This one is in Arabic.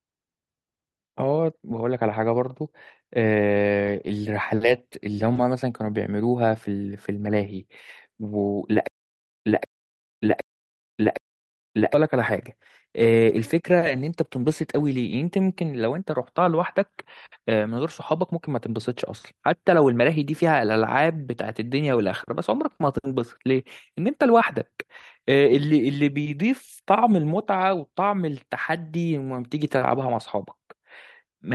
اه بقول لك على حاجه برضو آه الرحلات اللي هم مثلا كانوا بيعملوها في ال- في الملاهي ولا اقول لك على حاجه آه الفكره ان انت بتنبسط قوي ليه يعني انت ممكن لو انت رحتها لوحدك آه من غير صحابك ممكن ما تنبسطش اصلا حتى لو الملاهي دي فيها الالعاب بتاعت الدنيا والاخره بس عمرك ما هتنبسط ليه ان انت لوحدك آه اللي اللي بيضيف طعم المتعه وطعم التحدي لما بتيجي تلعبها مع اصحابك ما